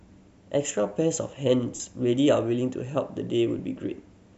extra pairs of hands ready and willing to help the day would be great